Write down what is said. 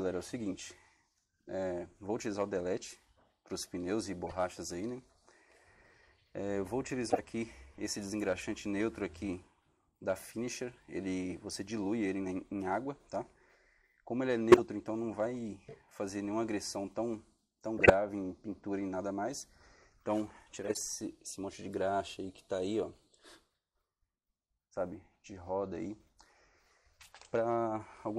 galera, é o seguinte. É, vou utilizar o delete para os pneus e borrachas aí, né? É, vou utilizar aqui esse desengraxante neutro aqui da Finisher. Ele, você dilui ele em, né, em água, tá? Como ele é neutro, então não vai fazer nenhuma agressão tão, tão grave em pintura e nada mais. Então, tirar esse, esse monte de graxa aí que tá aí, ó. Sabe? De roda aí. Para algumas